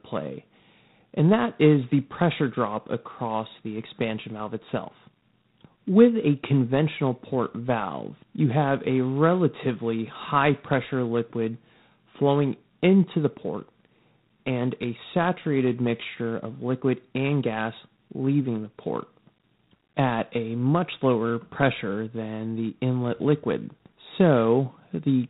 play, and that is the pressure drop across the expansion valve itself. With a conventional port valve, you have a relatively high pressure liquid flowing into the port and a saturated mixture of liquid and gas leaving the port at a much lower pressure than the inlet liquid. So, the